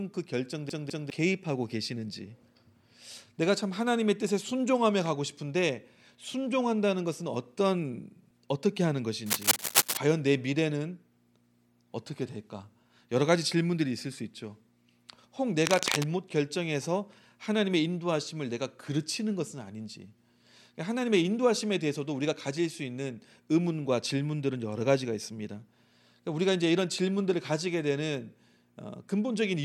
그 결정들에 개입하고 계시는지 내가 참 하나님의 뜻에 순종하며 가고 싶은데 순종한다는 것은 어떤 어떻게 하는 것인지 과연 내 미래는 어떻게 될까 여러 가지 질문들이 있을 수 있죠. 혹 내가 잘못 결정해서 하나님의 인도하심을 내가 그르치는 것은 아닌지 하나님의 인도하심에 대해서도 우리가 가질 수 있는 의문과 질문들은 여러 가지가 있습니다. 우리가 이제 이런 질문들을 가지게 되는 어, 근본적인